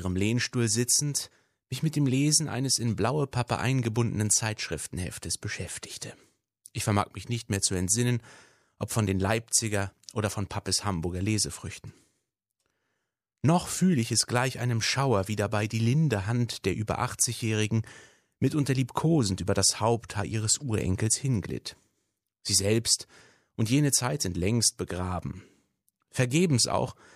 ihrem Lehnstuhl sitzend, mich mit dem Lesen eines in blaue Pappe eingebundenen Zeitschriftenheftes beschäftigte. Ich vermag mich nicht mehr zu entsinnen, ob von den Leipziger oder von Pappes Hamburger Lesefrüchten. Noch fühle ich es gleich einem Schauer, wie dabei die linde Hand der über 80-Jährigen mitunter liebkosend über das Haupthaar ihres Urenkels hinglitt. Sie selbst und jene Zeit sind längst begraben. Vergebens auch